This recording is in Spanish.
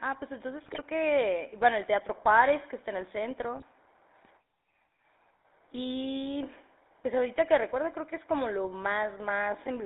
Ah, pues entonces creo que, bueno, el Teatro Juárez, que está en el centro. Y pues ahorita que recuerdo creo que es como lo más, más